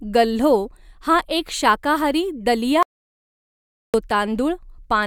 गल्हो हा एक शाकाहारी दलिया जो तांदूळ,